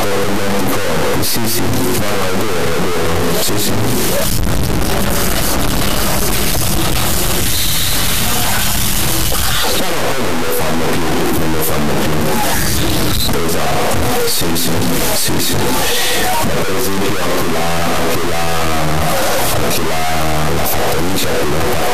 per gli anticorpi. Sì, sì. No, no, è vero, è vero. Sì, sì. No, no, poi non lo fanno più, non lo fanno più. Esatto. Sì, sì. Sì, sì. Ma per esempio anche la anche la anche la la fattrice appena